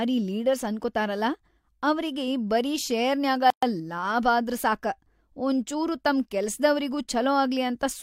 leaders ಅನ್ಕೋತಾರಲಾ ಅವ್ರಿಗಿ ಬರೀ ಷೇರ್‌ನ್ಯಾಗ ಲಾಭ್‌ ಆದ್ರ ಸಾಕ, ಒಂಚೂರು ತಮ್‌ ಕೆಲ್ಸದವ್ರಿಗೂ ಛಲೋ ಆಗ್ಲಿ ಅಂತ